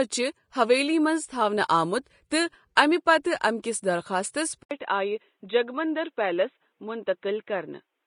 چہِ حویلی منٛز تھاونہٕ آمُت تہٕ امہِ پتہٕ امکِس درخواستس پٮ۪ٹھ آیہِ جگمندر پیلس مُنتقل کرنہٕ۔